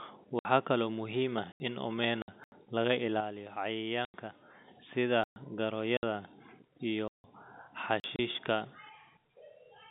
Waxaa kaloo muhiim ah in omena laga ilaaliyo cayayaanka sida goroyada iyo xashiishka